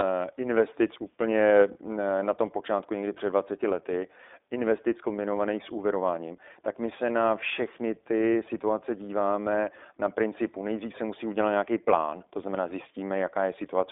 eh, investic úplně eh, na tom počátku někdy před 20 lety, investic kombinovaných s úvěrováním, tak my se na všechny ty situace díváme na principu. Nejdřív se musí udělat nějaký plán, to znamená zjistíme, jaká je situace